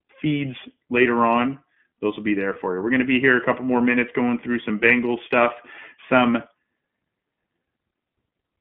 feeds later on. Those will be there for you. We're going to be here a couple more minutes going through some Bengals stuff, some